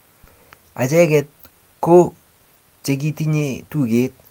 acheket ko chekitinye tuget,